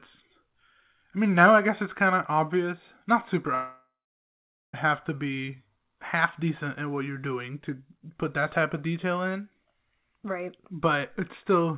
it's i mean now i guess it's kind of obvious not super have to be half decent at what you're doing to put that type of detail in right but it's still